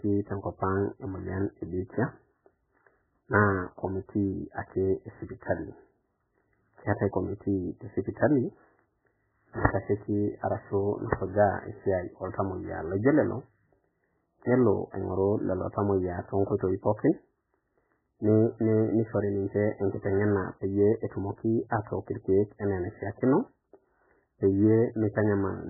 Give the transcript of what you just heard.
te nkop ang emoyian e biitia naa commitee ake e sipitali. Keetae committee te sipitali naitasheiki arashu nasujaa esiai oo ltamuoyiak laijo lelo. Nelo aing`oru lelo tamuoyia too nkoitoi pookin. Ni nei nishori ninche enkitegena pee etumoki aatook irkiek enaa enashiakino, peyie mitanyamal